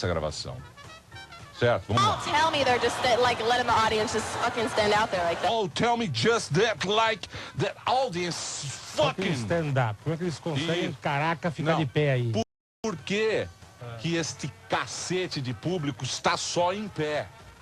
gravação. Certo? Vamos lá. Oh, tell me they're just that, like letting the audience just fucking stand out there like that. Oh, tell me just that, like that audience fucking. Stand up. Como é que eles conseguem, e... caraca, ficar não, de pé aí? Por quê? É. que este cacete de público está só em pé.